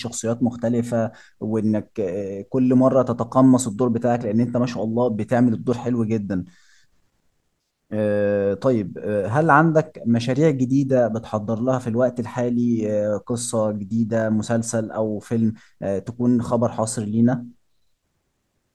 شخصيات مختلفه وانك آه، كل مره تتقمص الدور بتاعك لان انت ما شاء الله بتعمل الدور حلو جدا آه، طيب آه، هل عندك مشاريع جديدة بتحضر لها في الوقت الحالي آه، قصة جديدة مسلسل أو فيلم آه، تكون خبر حاصر لينا؟